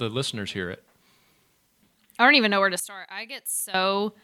the listeners hear it. I don't even know where to start. I get so